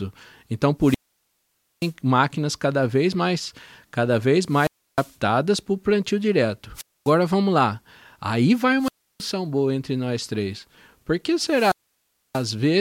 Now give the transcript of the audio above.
Então, por máquinas cada vez mais, cada vez adaptadas para o plantio direto. Agora vamos lá. Aí vai discussão boa entre nós três. Por que